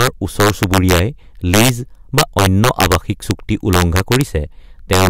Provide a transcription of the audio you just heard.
ওচৰ-চুবুৰীয়াই lease বা অন্য আৱাসিক চুক্তি উলংঘা কৰিছে,